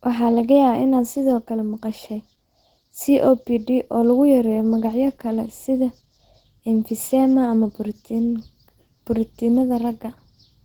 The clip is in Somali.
Waxaa laga yaabaa inaad sidoo kale maqashay COPD oo loogu yeero magacyo kale, sida emphysema ama boronkiitada raaga.